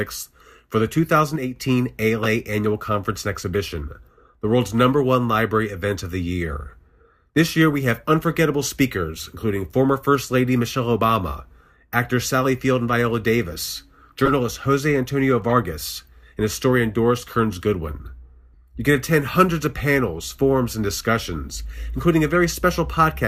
for the 2018 ALA Annual Conference and Exhibition, the world's number one library event of the year. This year we have unforgettable speakers, including former First Lady Michelle Obama, actor Sally Field and Viola Davis, journalist Jose Antonio Vargas, and historian Doris Kearns Goodwin. You can attend hundreds of panels, forums, and discussions, including a very special podcast